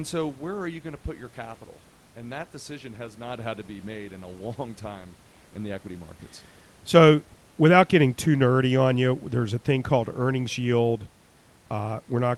so where are you going to put your capital? And that decision has not had to be made in a long time in the equity markets. So, without getting too nerdy on you, there's a thing called earnings yield. Uh, we're not